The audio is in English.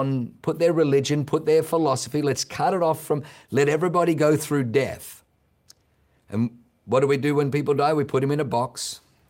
on, put their religion, put their philosophy. Let's cut it off from, let everybody go through death. And what do we do when people die? We put them in a box